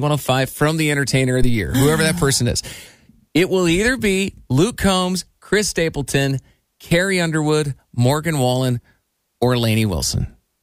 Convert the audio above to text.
B105 from the Entertainer of the Year, whoever that person is. It will either be Luke Combs, Chris Stapleton, Carrie Underwood, Morgan Wallen, or Lainey Wilson.